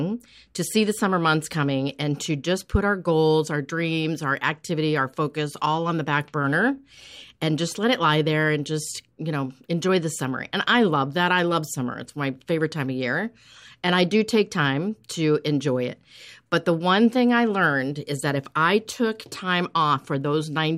to see the summer months coming and to just put our goals, our dreams, our activity, our focus all on the back burner and just let it lie there and just, you know, enjoy the summer. And I love that. I love summer. It's my favorite time of year. And I do take time to enjoy it. But the one thing I learned is that if I took time off for those 90